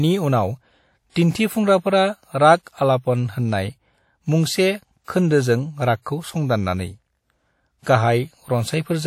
बिनि उनाव दिन्थिफुंग्राफोरा राग अलापन होननाय मुंसे खोनदोजों रागखौ संदाननानै, गाहाय रनसायफोरजों